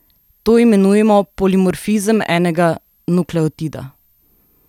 To imenujemo polimorfizem enega nukleotida.